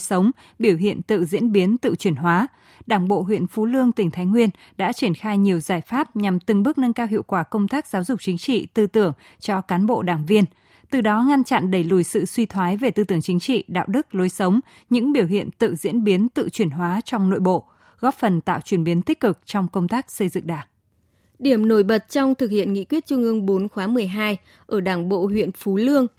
sống, biểu hiện tự diễn biến, tự chuyển hóa. Đảng bộ huyện Phú Lương, tỉnh Thái Nguyên đã triển khai nhiều giải pháp nhằm từng bước nâng cao hiệu quả công tác giáo dục chính trị, tư tưởng cho cán bộ đảng viên từ đó ngăn chặn đẩy lùi sự suy thoái về tư tưởng chính trị, đạo đức, lối sống, những biểu hiện tự diễn biến, tự chuyển hóa trong nội bộ, góp phần tạo chuyển biến tích cực trong công tác xây dựng Đảng. Điểm nổi bật trong thực hiện nghị quyết Trung ương 4 khóa 12 ở Đảng bộ huyện Phú Lương